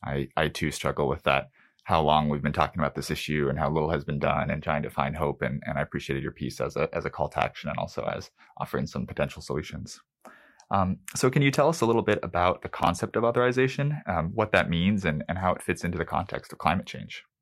I, I too struggle with that how long we've been talking about this issue and how little has been done and trying to find hope. And, and I appreciated your piece as a, as a call to action and also as offering some potential solutions. Um, so, can you tell us a little bit about the concept of otherization, um, what that means, and, and how it fits into the context of climate change?